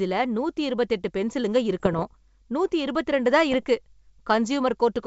இதுல நூத்தி இருபத்தெட்டு பென்சிலுங்க இருக்கணும். நூத்தி இருபத்தி ரெண்டு தான் இருக்கு. கன்ஸ்யூமர் கோர்ட்டுக்குப்